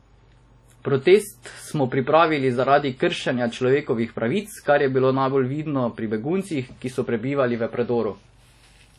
Protest smo pripravili zaradi kršenja človekovih pravic, kar je bilo najbolj vidno pri beguncih, ki so prebivali v predoru.